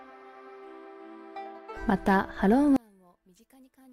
またハロン湾を身近に感じ